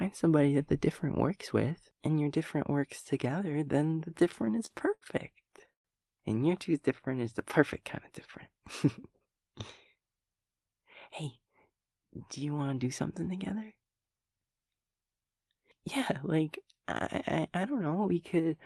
find somebody that the different works with, and your different works together, then the different is perfect. And your two's different is the perfect kind of different. hey, do you want to do something together? Yeah, like I, I I don't know. We could